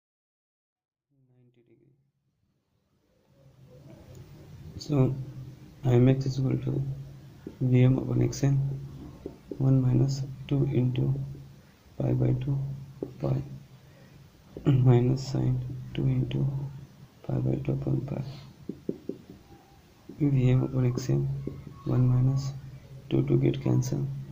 90 degree so imx is equal to vm upon xn 1 minus 2 into pi by 2 pi minus sine two into pi by two upon pi V M upon X one minus two two get cancel